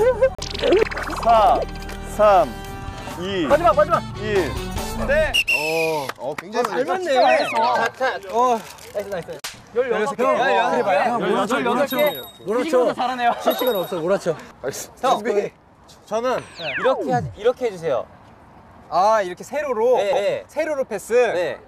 4, 3, 2. 마지막, 마지막. 1. 네. 어, 어 굉장히 아, 잘 맞네. 어. 나이스, 나이스. 16개. 16개. 형, 몰아쳐, 몰아쳐. 잘하네요. 실시간 없어, 몰아쳐. 형, 저는 네. 이렇게 하, 이렇게 해주세요. 아, 이렇게 세로로? 네. 세로로 패스? 네.